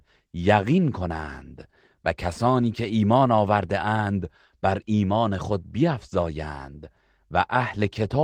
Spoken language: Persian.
یقین کنند و کسانی که ایمان آورده اند بر ایمان خود بیفزایند و اهل کتاب